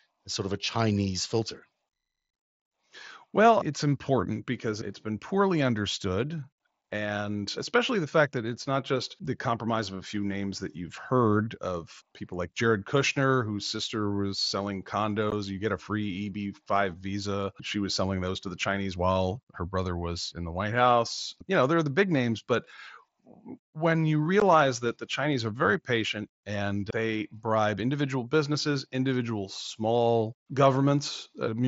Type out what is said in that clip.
sort of a Chinese filter. Well, it's important because it's been poorly understood and especially the fact that it's not just the compromise of a few names that you've heard of people like Jared Kushner, whose sister was selling condos. You get a free EB5 visa. She was selling those to the Chinese while her brother was in the White House. You know, they're the big names, but when you realize that the Chinese are very patient and they bribe individual businesses, individual small governments, uh,